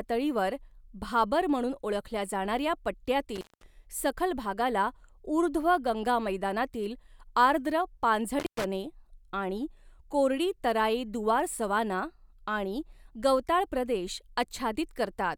पातळीवर भाबर म्हणून ओळखल्या जाणाऱ्या पट्ट्यातील सखल भागाला ऊर्ध्व गंगा मैदानातील आर्द्र पानझडी वने आणि कोरडी तराई दुआर सवाना आणि गवताळ प्रदेश आच्छादित करतात.